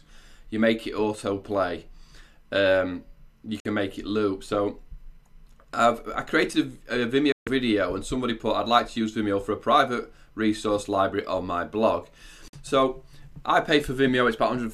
you make it autoplay, um, you can make it loop. So I've, I created a, a Vimeo video and somebody put, I'd like to use Vimeo for a private resource library on my blog. So I pay for Vimeo, it's about